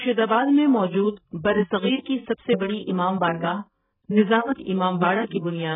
مرشد آباد میں موجود برصغیر کی سب سے بڑی امام بارگاہ، نظامت امام باڑہ کی بنیاد